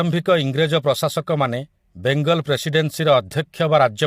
ପ୍ରାରମ୍ଭିକ ଇଂରେଜ ପ୍ରଶାସକମାନେ 'ବେଙ୍ଗଲ୍ ପ୍ରେସିଡେନ୍ସି'ର ଅଧ୍ୟକ୍ଷ ବା